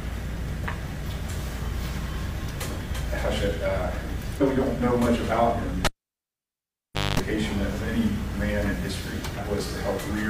how should, uh, though we don't know much about him, vocation of any man in history, and that was to help